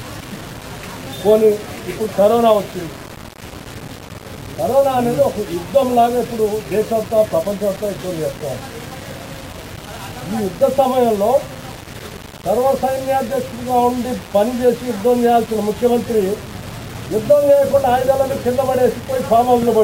కొని ఇప్పుడు కరోనా వచ్చింది కరోనా అనేది ఒక యుద్ధం లాగా ఇప్పుడు దేశంతో ప్రపంచంతో ఎక్కువ చేస్తాం ఈ యుద్ధ సమయంలో సర్వసైన్యాధ్యక్షుడిగా ఉండి పనిచేసి యుద్ధం చేయాల్సిన ముఖ్యమంత్రి యుద్ధం చేయకుండా ఆయుధాలను కింద పడేసి పోయి ఫామ్ హౌస్లో